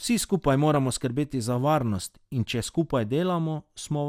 Vsi skupaj moramo skrbeti za varnost, in če skupaj delamo, smo